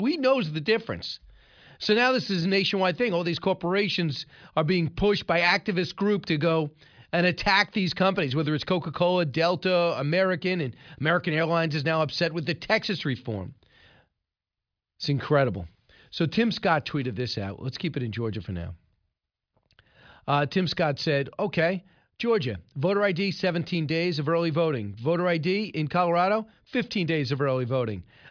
he knows the difference. So now this is a nationwide thing. All these corporations are being pushed by activist group to go and attack these companies, whether it's Coca Cola, Delta, American, and American Airlines is now upset with the Texas reform. It's incredible. So Tim Scott tweeted this out. Let's keep it in Georgia for now. Uh, Tim Scott said, okay, Georgia, voter ID 17 days of early voting. Voter ID in Colorado, 15 days of early voting.